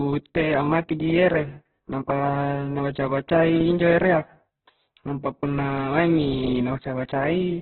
kuutte ammake ji ere nampa na baca-bacai injo erea nampa punna maingi na baca-bacai